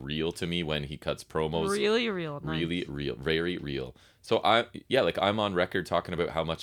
real to me when he cuts promos. Really real. Nice. Really real. Very real. So I yeah, like I'm on record talking about how much